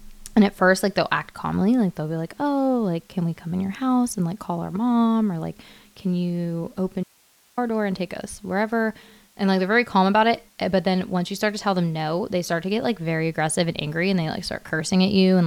And at first, like they'll act calmly, like they'll be like, "Oh, like can we come in your house and like call our mom, or like can you open car door and take us wherever?" And like they're very calm about it. Eh, but then once you start to tell them no, they start to get like very aggressive and angry, and they like start cursing at you and